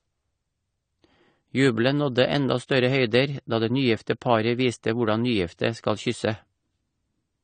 Jubelen nådde enda større høyder da det nygifte paret viste hvordan nygifte skal kysse.